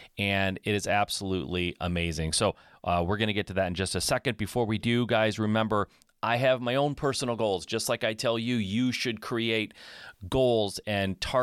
And it is absolutely amazing. So, uh, we're going to get to that in just a second. Before we do, guys, remember I have my own personal goals, just like I tell you, you should create goals and